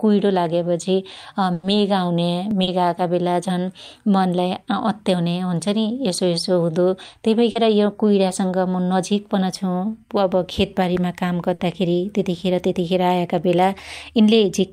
कुइणो लाग्यापछी अमेग आउन्या मेग आयापछी झन मनलाई अत्याउन्या हुन्छ नि यसो यसो हुदो । त्यइ भैखेर मु यो कुइणासंग नजीक पन छु पब खेतबाणीमा काम गद्दा खेरी त्यतिखेर त्यतिखेर आयाका बेला यिनले